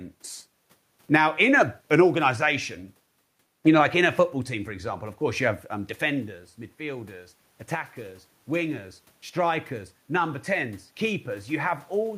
Now, in a, an organization, you know, like in a football team, for example, of course, you have um, defenders, midfielders, attackers, wingers, strikers, number 10s, keepers. You have all